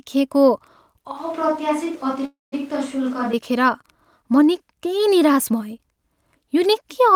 देखिएको अप्रत्यासित अतिरिक्त शुल्कदेखेर म निकै निराश भएँ, यो निकै